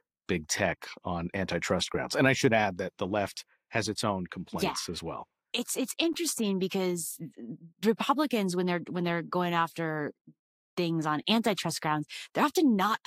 big tech on antitrust grounds? And I should add that the left has its own complaints yeah. as well. It's it's interesting because Republicans when they're when they're going after things on antitrust grounds, they're often not